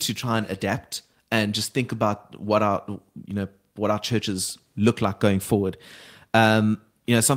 to try and adapt and just think about what our you know what our churches look like going forward. Um, you know,